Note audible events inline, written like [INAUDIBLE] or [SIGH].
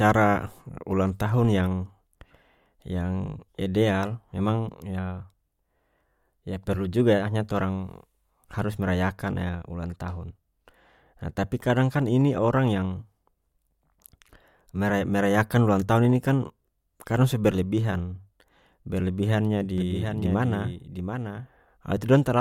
acara ulang tahun yang-yang ideal memang yah-yah perlu juga yah torang harus merayakan [HESITATION] ulang tahun tapi kadang kan ini orang yang mera-merayakan ulang tahun ini kan kadang so berlebihan berlebihannya di-di mana ah itu dong terlalu